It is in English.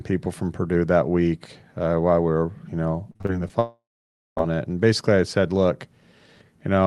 people from Purdue that week uh, while we were, you know, putting the final on it, and basically I said, look, you